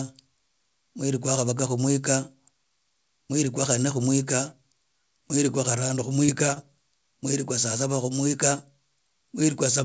mweri kwa khabagakha khu mwikha. Mweri kwa khane khu mwikha, mweri kwha kharano khu mwikha mweri khwa sasaba khuwikha, mweri was